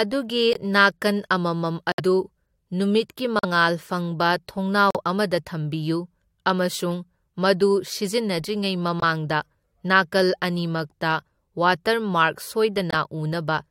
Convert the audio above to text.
ꯑꯗꯨꯒꯤ ꯅꯥꯀꯟ ꯑꯃꯃꯝ ꯑꯗꯨ ꯅꯨꯃꯤꯠꯀꯤ ꯃꯉꯥꯜ ꯐꯪꯕ ꯊꯣꯡꯅꯥꯎ ꯑꯃꯗ ꯊꯝꯕꯤꯌꯨ ꯑꯃꯁꯨꯡ ꯃꯗꯨ ꯁꯤꯖꯤꯟꯅꯗ꯭ꯔꯤꯉꯩ ꯃꯃꯥꯡꯗ ꯅꯥꯀꯜ ꯑꯅꯤꯃꯛꯇ ꯋꯥꯇꯔꯃꯥꯔꯛ ꯁꯣꯏꯗꯅ ꯎꯅꯕ